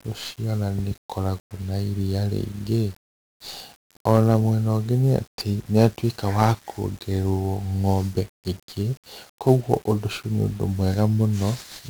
gũciara nĩ koragũo na iria rĩingĩ. Ona mwena ũngĩ nĩatĩ nĩ atuĩka wa kuongererwo ng'ombe ĩngĩ, koguo ũndũ ũcio nĩ ũndũ mwega mũno,